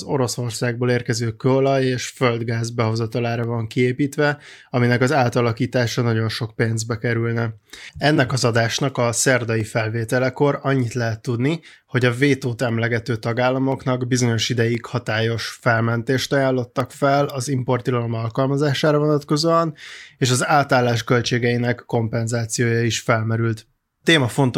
Oroszországból érkező kőolaj és földgáz behozatalára van kiépítve, aminek az átalakítása nagyon sok pénzbe kerülne. Ennek az adásnak a szerdai felvételekor annyit lehet tudni, hogy a vétót emlegető tagállamoknak bizonyos ideig hatályos felmentést ajánlottak fel az importtilalom alkalmazására vonatkozóan, és az átállás költségeinek kompenzációja is felmerült téma